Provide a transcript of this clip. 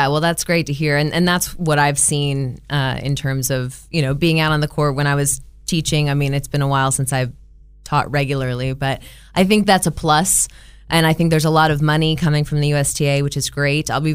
well, that's great to hear, and and that's what I've seen uh, in terms of you know being out on the court when I was teaching. I mean, it's been a while since I've taught regularly, but I think that's a plus, and I think there's a lot of money coming from the USTA, which is great. I'll be